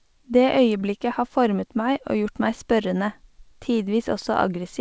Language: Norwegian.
Det øyeblikket har formet meg og gjort meg spørrende, tidvis også aggressiv